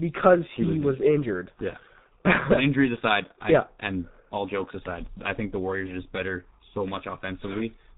because he, he was, was injured. injured. Yeah. injuries aside, I, yeah. and all jokes aside, I think the Warriors are just better so much offensively